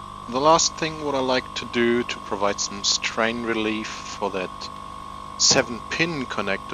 the last thing what I like to do to provide some strain relief for that 7 pin connector